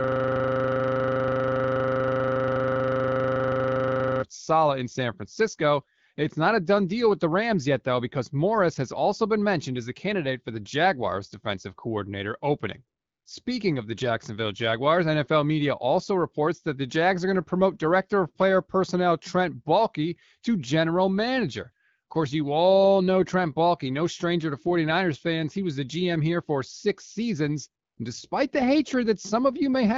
Saleh in San Francisco. It's not a done deal with the Rams yet, though, because Morris has also been mentioned as a candidate for the Jaguars defensive coordinator opening. Speaking of the Jacksonville Jaguars, NFL media also reports that the Jags are going to promote Director of Player Personnel Trent Baalke to General Manager. Of course, you all know Trent Baalke, no stranger to 49ers fans. He was the GM here for six seasons and despite the hatred that some of you may